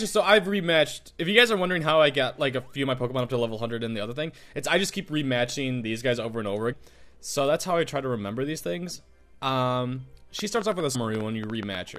so I've rematched... If you guys are wondering how I got, like, a few of my Pokemon up to level 100 and the other thing, it's I just keep rematching these guys over and over So that's how I try to remember these things. Um, she starts off with a Skarmory when you rematch